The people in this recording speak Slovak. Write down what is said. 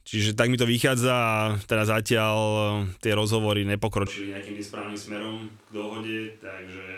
čiže tak mi to vychádza a teda zatiaľ e, tie rozhovory nepokročili nejakým tým správnym smerom k dohode, takže